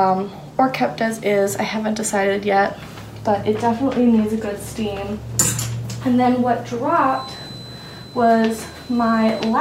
um, or kept as is. I haven't decided yet, but it definitely needs a good steam. And then what dropped was my